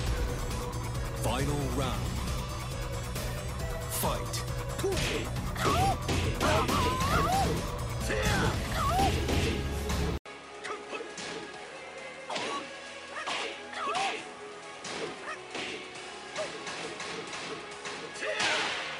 round. Fight!